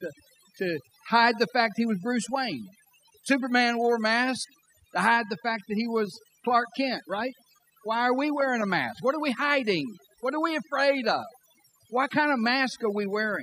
to, to hide the fact he was Bruce Wayne. Superman wore a mask to hide the fact that he was Clark Kent, right? Why are we wearing a mask? What are we hiding? What are we afraid of? What kind of mask are we wearing?